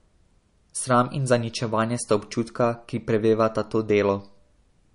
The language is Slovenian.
Sram in zaničevanje sta občutka, ki prevevata to delo.